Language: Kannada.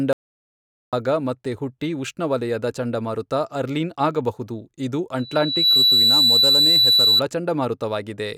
ಚಂಡಮಾರುತವು ಆಗ ಮತ್ತೆ ಹುಟ್ಟಿ ಉಷ್ಣವಲಯದ ಚಂಡಮಾರುತ ಅರ್ಲೀನ್ ಆಗಬಹುದು, ಇದು ಅಟ್ಲಾಂಟಿಕ್ ಋತುವಿನ ಮೊದಲನೆಯ ಹೆಸರುಳ್ಳ ಚಂಡಮಾರುತವಾಗಿದೆ.